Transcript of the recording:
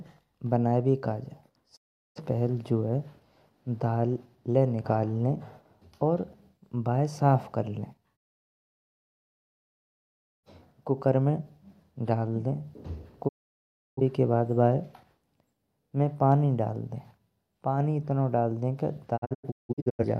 बनाएवे काज पहेल जो है दाले निकाल लें अउर बाये साफ कर लें। कुकर में डाल देईं के बाद बामे पानी डाल देईं पानी इतनो डाल दे कि दाल पुरी गर